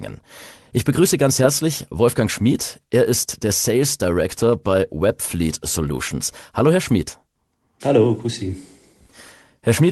bringen. Ich begrüße ganz herzlich Wolfgang Schmid. Er ist der Sales Director bei Webfleet Solutions. Hallo, Herr Schmid. Hallo, Pussy. Herr Schmid,